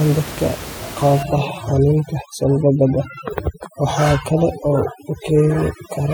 dadka qaba xanuunada sambabada. Waxa kale oo uu keeni karaa